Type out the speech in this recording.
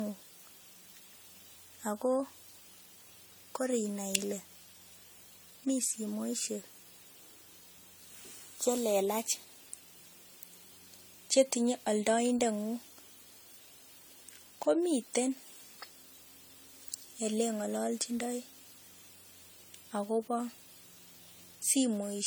ako korinai ile mi simoisiek Che lelach Che tinye aldaet ngung komiten Ole ngololchindoi agobo simoisiek